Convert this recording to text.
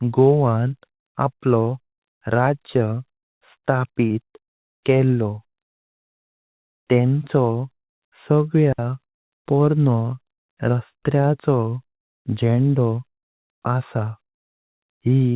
गोवण आपलो राज्य स्थापीत केल्लो। तेन्चो सगळ्या पर्यंनो राष्ट्राचो झेण्डो असा। यी